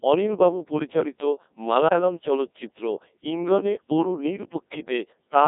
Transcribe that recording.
অনিলবাবু পরিচালিত মালায়ালাম চলচ্চিত্র 'ইঙ্গনে ওরু নীলপক্ষী'তে তাঁর